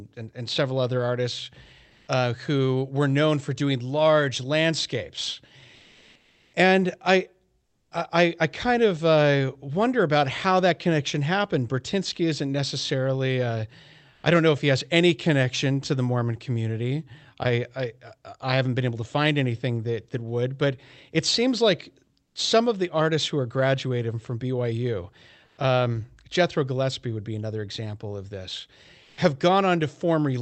and, and several other artists uh, who were known for doing large landscapes. And I, I, I kind of uh, wonder about how that connection happened. Burtynsky isn't necessarily, uh, I don't know if he has any connection to the Mormon community. I, I, I haven't been able to find anything that, that would, but it seems like some of the artists who are graduating from BYU, um, Jethro Gillespie would be another example of this, have gone on to form